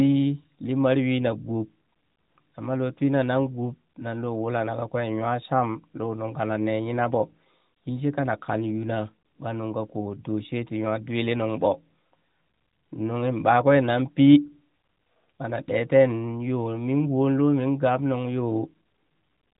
twii li mare yuu nan gub nan ma lo twiina nang gub nan lo wula na kakwe nwa sham lo nungka nanne nyina ɓo, yin shika na kan yuna ɓa nung kako do she ti nwa dwili nungbo, nunghin ɓakwe nan pi ɓa na ɗe teen yoo mii wuu loo min gab nuŋ yoo